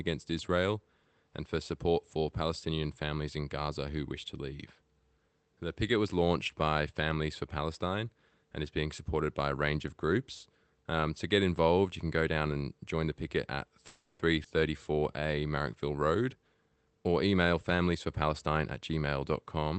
against Israel and for support for Palestinian families in Gaza who wish to leave. The picket was launched by Families for Palestine and is being supported by a range of groups. Um, to get involved, you can go down and join the picket at 334A Marrickville Road or email familiesforpalestine at gmail.com